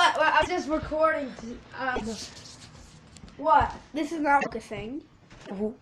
I just recording. Um, what? This is not focusing.